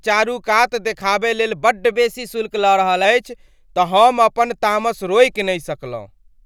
चारूकात देखाबय लेल बड्ड बेसी शुल्क लऽ रहल अछि तऽ हम अपन तामस रोकि नहि सकलहुँ।